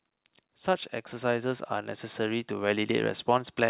such exercises are necessary to validate response plans